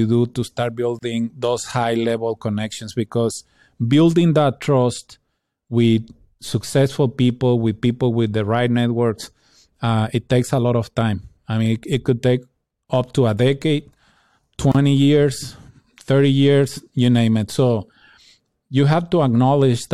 do to start building those high level connections because building that trust with successful people, with people with the right networks, uh, it takes a lot of time. I mean, it, it could take up to a decade, 20 years, 30 years, you name it. So you have to acknowledge